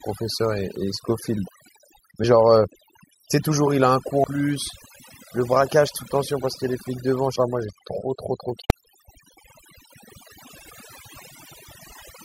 professeur et, et Scofield. Mais genre, euh, tu sais, toujours, il a un coup en plus. Le braquage, t'es sous tension parce qu'il y a les flics devant. Je pas, moi, j'ai trop, trop, trop kiffé.